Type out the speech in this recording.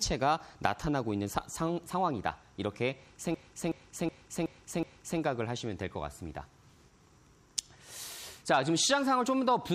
침체가 나타나고 있는 사, 상, 상황이다. 이렇게 생각을 하시면 될 것 같습니다. 자, 지금 시장 상황을 좀 더